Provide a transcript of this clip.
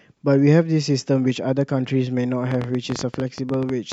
but we have this system which other countries may not have which is a flexible wage